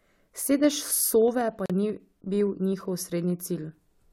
Sedež Sove pa ni bil njihov osrednji cilj.